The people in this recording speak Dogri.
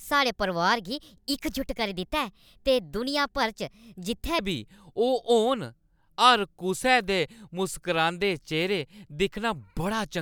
साढ़े परोआर गी इकजुट करी दित्ता ऐ ते दुनिया भर च जित्थै बी ओह् होन, हर कुसै दे मुसकरांदे चेह्‌रे दिक्खना बड़ा